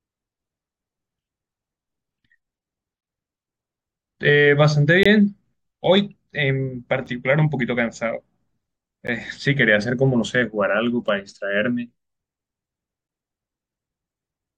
Eh, bastante bien. Hoy en particular un poquito cansado. Eh, sí, quería hacer como, no sé, jugar algo para distraerme.